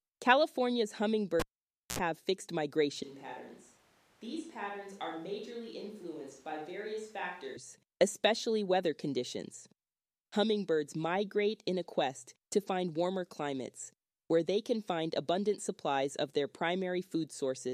California's hummingbirds have fixed migration patterns. These patterns are majorly influenced by various factors, especially weather conditions. Hummingbirds migrate in a quest to find warmer climates, where they can find abundant supplies of their primary food sources,